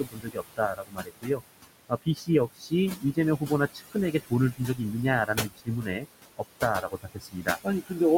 본 적이 없다라고 말했고요. 아, B 씨 역시 이재명 후보나 측근에게 돈을 준 적이 있느냐라는 질문에 없다라고 답했습니다. 아니 근데